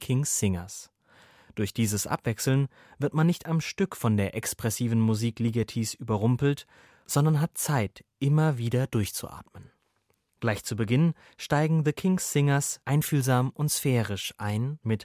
King's Singers. Durch dieses Abwechseln wird man nicht am Stück von der expressiven Musik Ligeti überrumpelt, sondern hat Zeit, immer wieder durchzuatmen. Gleich zu Beginn steigen The King's Singers einfühlsam und sphärisch ein mit